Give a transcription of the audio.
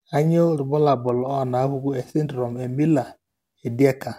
kainyio irbulabul onaapuku esindirom eMiller Dieker?